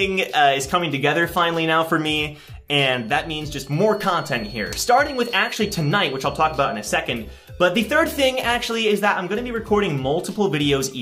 uh, is coming together finally now for me and that means just more content here. Starting with actually tonight, which I'll talk about in a second, but the third thing actually is that I'm gonna be recording multiple videos